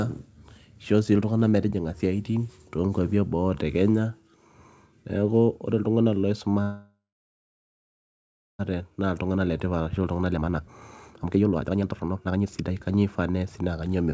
ishoo sii iltung'anak metijing'a isiaitin toonkuapi eboo o tekenya neku ore iltung'anak loisumate naa iltung'anak letipat ashu iltung'anak le maana amu keyiolo ajo kanyio entorrono naa kanyioo esidai kanyio ifaa nees naa kanyio